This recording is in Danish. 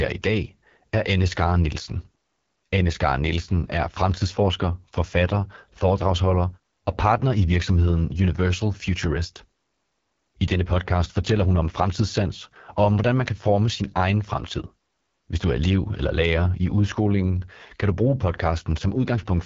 i dag er Anne Skar Nielsen. Anne Skar Nielsen er fremtidsforsker, forfatter, foredragsholder og partner i virksomheden Universal Futurist. I denne podcast fortæller hun om fremtidssans og om, hvordan man kan forme sin egen fremtid – hvis du er elev eller lærer i udskolingen, kan du bruge podcasten som udgangspunkt